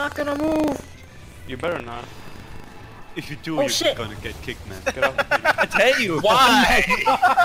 not gonna move. You better not. If you do, oh, you're shit. gonna get kicked, man. Get off I tell you. Why?